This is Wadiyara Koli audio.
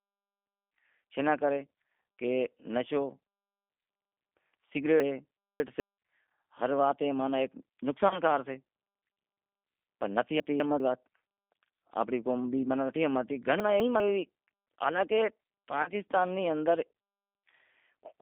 چے ناں کرے نشو سگریٹ سے، ہر وات اے ماناں نقصانکار سے، پنڑ نتھی ہمزتی وات آپری قوم نتھی ہمزتی حالانکہ پاکتان نیں اندر